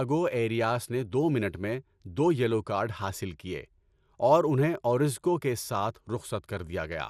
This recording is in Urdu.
ایریاس نے دو منٹ میں دو یلو کارڈ حاصل کیے اور انہیں اورزکو کے ساتھ رخصت کر دیا گیا۔